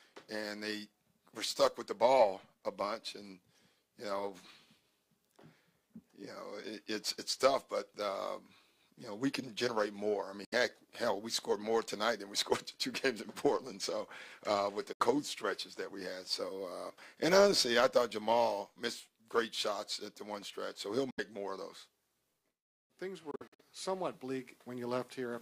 and they were stuck with the ball a bunch. And you know, you know, it, it's it's tough, but um, you know, we can generate more. I mean, heck, hell, we scored more tonight than we scored two games in Portland. So, uh, with the code stretches that we had, so uh, and honestly, I thought Jamal missed great shots at the one stretch, so he'll make more of those. Things were somewhat bleak when you left here